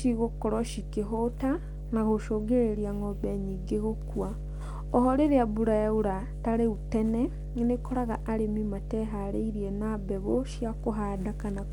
cigũkorwo cikĩhũta, na gũcũngĩrĩria ng'ombe nyingĩ gũkua. Oho rĩrĩa mbura yaura tarĩu tene, nĩũkoraga arĩmi mateharĩirie na mbegũ cia kũhanda kana